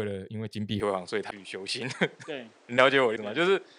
了因为金碧辉煌，所以他去修行。对，你了解我的思吗？就是